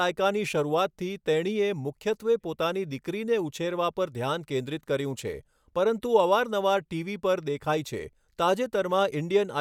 દાયકાની શરૂઆતથી, તેણીએ મુખ્યત્વે પોતાની દીકરીને ઉછેરવા પર ધ્યાન કેન્દ્રિત કર્યું છે, પરંતુ અવારનવાર ટીવી પર દેખાઈ છે, તાજેતરમાં ઇન્ડિયન